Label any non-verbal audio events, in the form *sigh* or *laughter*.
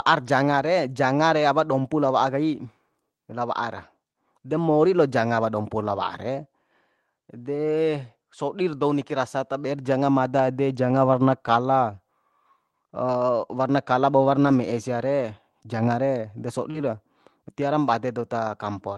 wa'ar janga re janga re awa dompu lao wa'a kai lao wa'a ra demori lo janga awa dompur lao wa'a re de sodir dou niki rasa taber janga mada de janga warna kala *hesitation* warna kalo bo warna me'e sia re janga re de sodi ra tiaram bade dou ta kampo